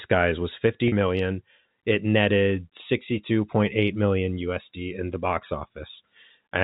Guys was 50 million. It netted 62.8 million USD in the box office,